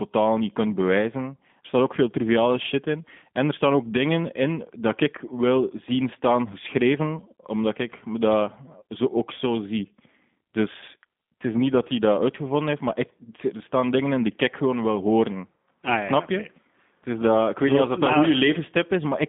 totaal niet kunt bewijzen. Er staat ook veel triviale shit in. En er staan ook dingen in dat ik wil zien staan geschreven, omdat ik me dat zo ook zo zie. Dus het is niet dat hij dat uitgevonden heeft, maar ik, er staan dingen in die ik gewoon wil horen. Ah, Snap je? Okay. Dus dat, ik weet niet of dat een goede levenstip is, maar ik